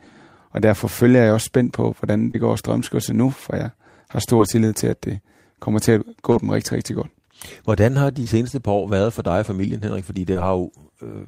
og derfor følger jeg også spændt på, hvordan det går strømskysse nu, for jeg har stor tillid til, at det kommer til at gå dem rigtig, rigtig godt. Hvordan har de seneste par år været for dig og familien, Henrik? Fordi det har jo øh,